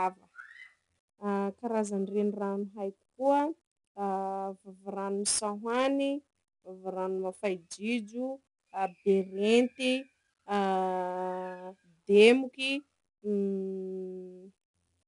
karazagny renirano haiko koa: vavaranon'ny Sahoany, vavaranon'ny Mafaidrijo, a Berenty, Demoky.